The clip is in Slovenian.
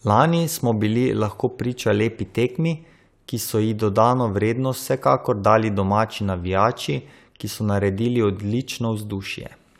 Lani smo bili lahko priča lepi tekmi, ki so ji dodano vrednost vsekakor dali domači navijači, ki so naredili odlično vzdušje.